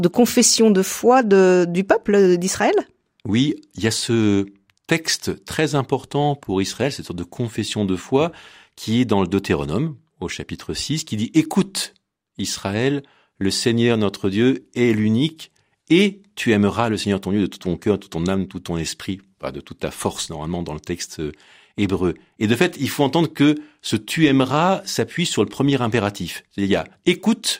de confession de foi du peuple d'Israël Oui, il y a ce texte très important pour Israël, cette sorte de confession de foi qui est dans le Deutéronome au chapitre 6 qui dit Écoute Israël, le Seigneur notre Dieu est l'unique, et tu aimeras le Seigneur ton Dieu de tout ton cœur, de toute ton âme, de tout ton esprit, de toute ta force normalement dans le texte euh, hébreu. Et de fait, il faut entendre que ce tu aimeras s'appuie sur le premier impératif. Il y a écoute